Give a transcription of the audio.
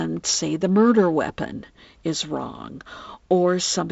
say, the murder weapon is wrong, or somebody